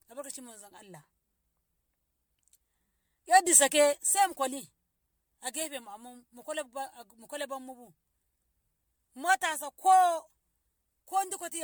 albarkacin manzon Allah. E' disa ke saimu goli a gefemmu mu- mukola bammubu mota wanse ko dikko tiya